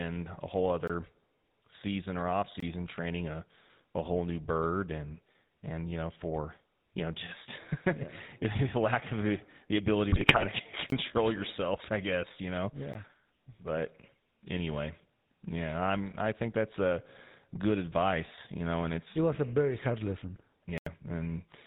spend a whole other season or off season training a a whole new bird and and you know for you know, just yeah. the lack of the, the ability to kind of control yourself, I guess, you know? Yeah. But anyway, yeah, I'm, I think that's a good advice, you know, and it's, it was a very hard lesson. Yeah. And